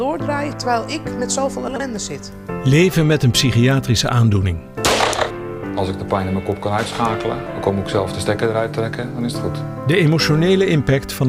doordraaien terwijl ik met zoveel ellende zit? Leven met een psychiatrische aandoening. Als ik de pijn in mijn kop kan uitschakelen, dan kom ik zelf de stekker eruit trekken, dan is het goed. De emotionele impact van